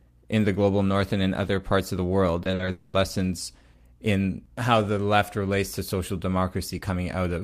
in the global north and in other parts of the world? And are lessons in how the left relates to social democracy coming out